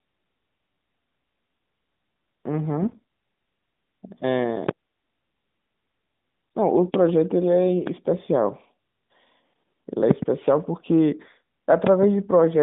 Uhum. É... Não, o projeto ele é especial. Ele é especial porque é através de projetos